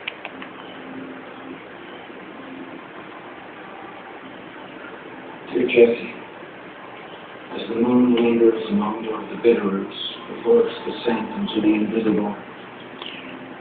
Dear Jesse, as the moon lingers among the bitterroots before its descent into the invisible,